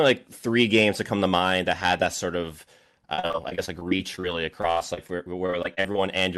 like three games that come to mind that had that sort of I don't know, I guess like reach really across like where, where like everyone and